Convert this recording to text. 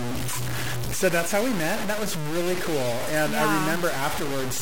so that's how we met. That was really cool. And yeah. I remember afterwards